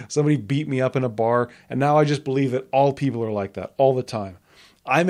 somebody beat me up in a bar, and now I just believe that all people are like that all the time. I'm